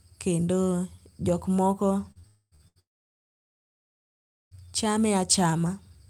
kendo jokmoko chame achama.